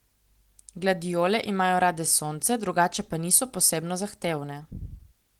Gladijole imajo rade sonce, drugače pa niso posebno zahtevne.